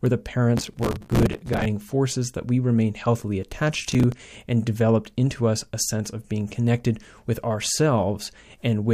where the parents were good guiding forces that we remain healthily attached to and developed into us a sense of being connected with ourselves and